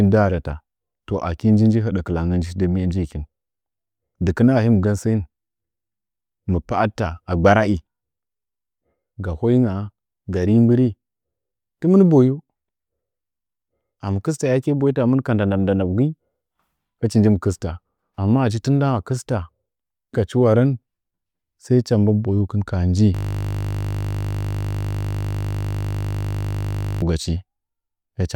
Hakinda rata to akini nji həɗə kɨlangə dəmiye njiikin, dɨkɨrə ayim gam sən mɨ pa’atta a gbarai ga hingaa ga ri moɨri timin boyu, ami kista yaum shi botamɨn ka ndandandaɓgɨ, hichi nji mɨ kɨsta amma atɨmɨna kɨsta, ka chiwərən sai cha nggɨmə boyukin kaha nji, jaaugachi hɨcha